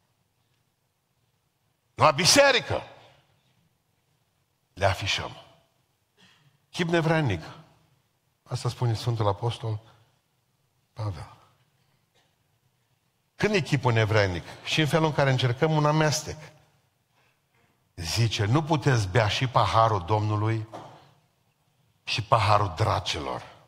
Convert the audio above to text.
La biserică le afișăm. Chip nevrednic. Asta spune Sfântul Apostol Pavel. Când e chipul nevrednic? Și în felul în care încercăm un amestec. Zice, nu puteți bea și paharul Domnului și paharul dracilor.